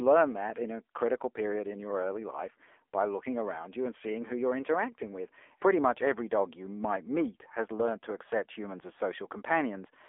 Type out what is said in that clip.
learn that in a critical period in your early life by looking around you and seeing who you're interacting with. Pretty much every dog you might meet has learned to accept humans as social companions,